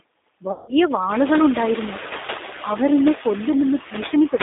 വലിയ വാളുകളുണ്ടായിരുന്നു, അവർ എന്നെ കൊല്ലുമെന്ന് ഭീഷണിപ്പെടുത്തി.